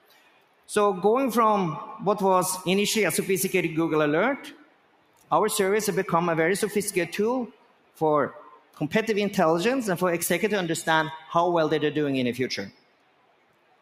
So going from what was initially a sophisticated Google Alert, our service has become a very sophisticated tool for competitive intelligence and for executives to understand how well they're doing in the future.